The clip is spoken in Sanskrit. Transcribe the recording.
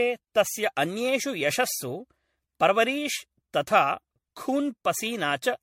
तस्य अन्येषु यशस्सु पर्वरीश् तथा खून् पसीना च